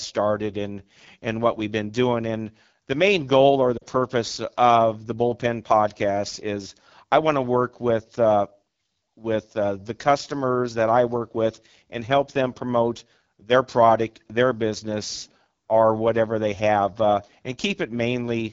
started and and what we've been doing. And the main goal or the purpose of the Bullpen podcast is I want to work with uh, with uh, the customers that I work with and help them promote their product, their business, or whatever they have, uh, and keep it mainly